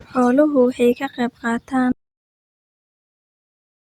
Xooluhu waxay ka qayb qaataan